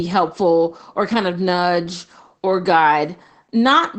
be helpful or kind of nudge or guide. Not